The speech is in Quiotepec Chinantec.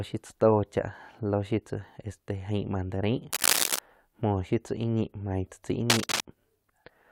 shiu tzá tó cha, lo shiu tzá este aing mandarain, muo shiu tzá a ñi maig tzá cha a ñi